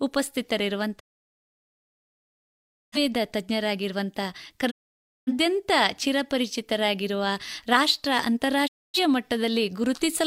ಉಪಸ್ಥಿತರಿರುವಂತಹ ಆಯುರ್ವೇದ ತಜ್ಞರಾಗಿರುವಂಥ ಕರ್ನಾಟಕಾದ್ಯಂತ ಚಿರಪರಿಚಿತರಾಗಿರುವ ರಾಷ್ಟ್ರ ಅಂತಾರಾಷ್ಟ್ರೀಯ ಮಟ್ಟದಲ್ಲಿ